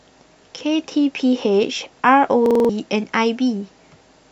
K T P H R O D and I B